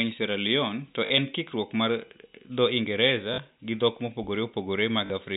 Sierra leone to en kikruok mar dhouingereza gi dhok mopogre opogre mag